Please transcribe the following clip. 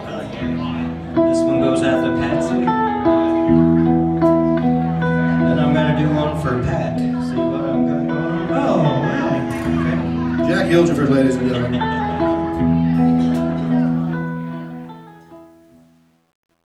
one goes out to Patsy. And I'm going to do one for Pat. See what I'm going to Oh, wow. Okay. Jack Hilgerford, ladies and gentlemen.